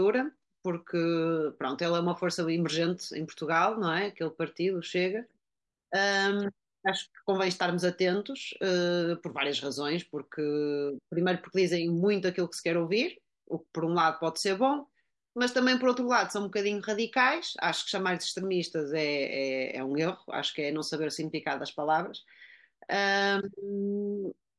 Ventura, porque, pronto, ele é uma força emergente em Portugal, não é? Aquele partido o chega. Ahm, acho que convém estarmos atentos, eh, por várias razões, porque, primeiro, porque dizem muito aquilo que se quer ouvir, o que por um lado pode ser bom, mas também, por outro lado, são um bocadinho radicais. Acho que chamar de extremistas é, é, é um erro, acho que é não saber o significado das palavras.